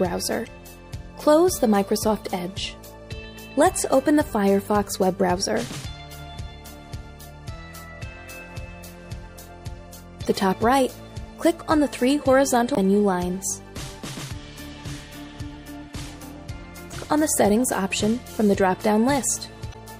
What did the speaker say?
browser. Close the Microsoft Edge. Let's open the Firefox web browser. the top right, click on the three horizontal menu lines. click on the Settings option from the drop-down list.